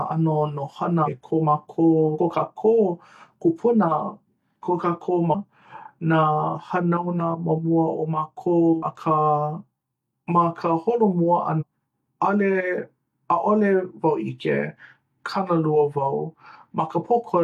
ʻano nohona ko mākou ko kākou kūpuna ko kākou nā hanauna ma mua o mākou. akā ma ka holomua ʻale ʻaʻole wau ʻike. kānālua wau. ma ka pokole